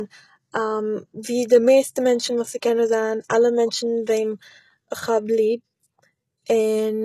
ווי די מערסטע מענטשען וואס ס'קען נאר זיין, אלע מענטשען וועם איך האב ליב און...